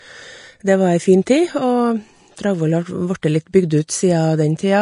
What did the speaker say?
Det var ei fin tid, og Dragvoll har vo vorte litt bygd ut sia den tida,